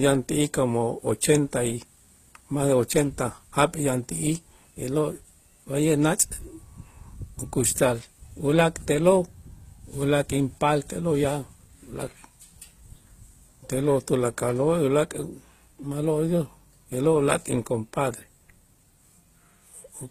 yanti'ij como ochenta y mas de ochenta jaab' yanti'ij je'lo' wa'ye' natz' ukuxtal, ulaak' te'lo' ulaak' inpaal te'lo' ya ulaak' te'lo' tulakaloo' ulaak' je'lo' ulaak' incompadre